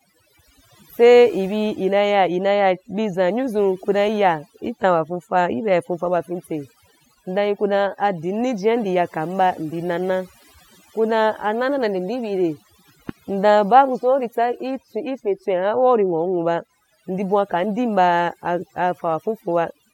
Sai í bí í na ya í na ya bi za nyo zun ku don í ya i tan wa fuufa í bye í na fuufa ba wa fin tse ndan yi ku dan adim ní jia ndi ya kam ba ndi nana ku dam a nawa nana nde ndi bí raí ndan ba bu zun wa uri tsa í, í fíntswen wa u ri nghan wu ba ndi bwan kam adím ba a ah fa wa fuufu ba